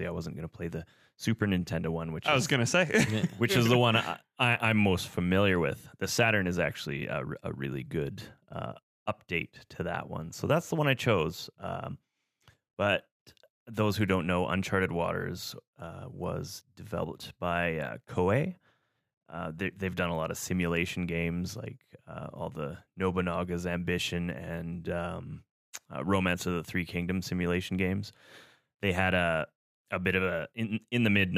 I wasn't going to play the Super Nintendo one, which I was going to say, which is the one I, am most familiar with. The Saturn is actually a, a really good uh, update to that one, so that's the one I chose. Um, but those who don't know, Uncharted Waters uh, was developed by uh, Koei. Uh, they, have done a lot of simulation games like uh, all the Nobunaga's Ambition and um, uh, Romance of the Three Kingdoms simulation games. They had a a bit of a in in the mid